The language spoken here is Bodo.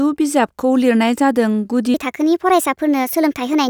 बिजाब खौ लिरनाय जादों गुदि थाखोनि फरायसाफोरनो सोलोंथाय होनायनि